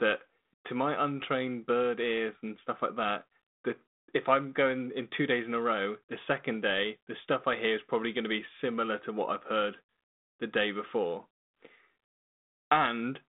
that to my untrained bird ears and stuff like that, that if I'm going in two days in a row, the second day, the stuff I hear is probably going to be similar to what I've heard the day before. And